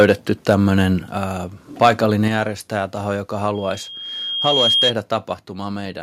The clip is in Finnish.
löydetty tämmöinen ää, paikallinen järjestäjätaho, joka haluaisi haluais tehdä tapahtumaa meidän,